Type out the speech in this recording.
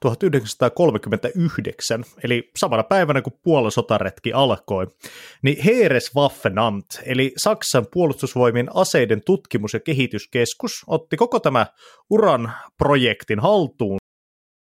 1939, eli samana päivänä kuin Puolan sotaretki alkoi, niin Heereswaffenamt, eli Saksan puolustusvoimien aseiden tutkimus- ja kehityskeskus, otti koko tämä uran projektin haltuunsa,